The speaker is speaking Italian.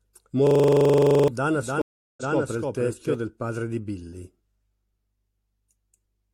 Dana scopre il teschio del padre di Billy.